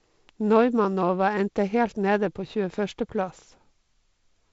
Neumannova endte helt nede på 21. plass.